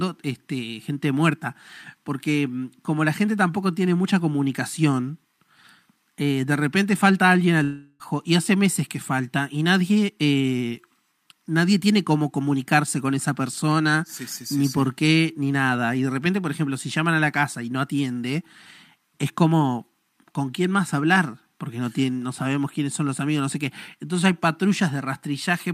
este, gente muerta, porque mm, como la gente tampoco tiene mucha comunicación, eh, de repente falta alguien al trabajo y hace meses que falta y nadie, eh, nadie tiene cómo comunicarse con esa persona, ni por qué, ni nada. Y de repente, por ejemplo, si llaman a la casa y no atiende, es como, ¿con quién más hablar? Porque no, no sabemos quiénes son los amigos, no sé qué. Entonces hay patrullas de rastrillaje